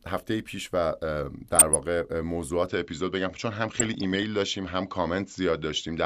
هفته پیش و در واقع موضوعات اپیزود بگم چون هم خیلی ایمیل داشتیم هم کامنت زیاد داشتیم در